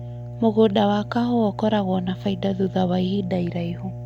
Mũgũnda wa kahũa ũkoragwo na baida thutha wa ihinda iraihu